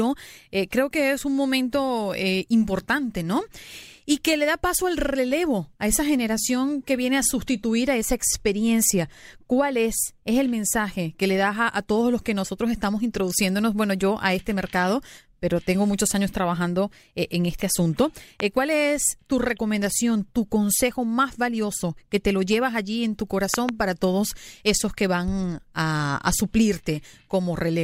eh, creo que es un momento eh, importante, ¿no? Y que le da paso al relevo, a esa generación que viene a sustituir a esa experiencia. ¿Cuál es? Es el mensaje que le das a todos los que nosotros estamos introduciéndonos, bueno, yo a este mercado, pero tengo muchos años trabajando eh, en este asunto. Eh, ¿Cuál es tu recomendación, tu consejo más valioso que te lo llevas allí en tu corazón para todos esos que van a, suplirte como relevo?